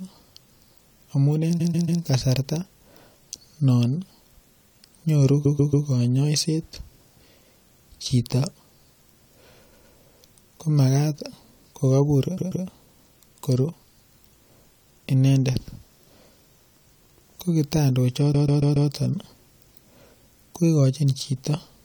amun en kasarta non nyoru konyoiset chito komakat kokobur koru inendet kokitondochoton kokochin chito